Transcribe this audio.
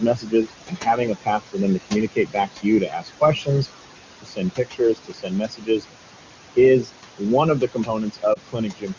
messages and having a path for them to communicate back to you to ask questions, to send pictures, to send messages is one of the components of Clinic Gym